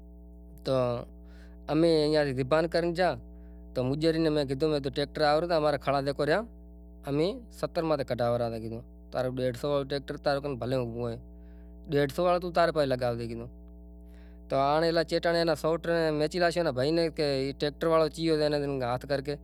مطلب کہ بیزا بھی ایوا خاشا ڈینہں ہوئیں